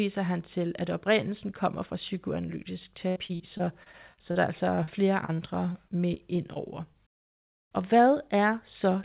han til, at oprindelsen kommer fra psykoanalytisk terapi, så, så der er altså flere andre med ind over. Og hvad er så